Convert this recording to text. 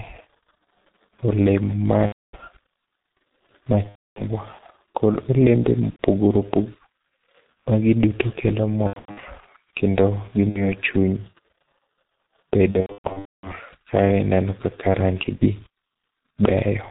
olemb mar machungwa kod olembe mopogore opogore. Magi duto kelo mor kendo gimiyo chuny bedo mamor kagineno kaka rangi gi beyo.